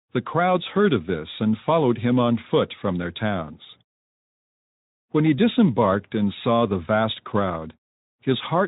The crowds heard of this and followed him on foot from their towns. When he disembarked and saw the vast crowd, his heart